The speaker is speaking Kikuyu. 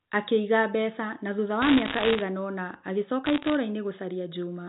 Akĩiga mbeca na thutha wa mĩaka ĩigana ũna, agĩcoka itũũra-inĩ gũcaria Juma.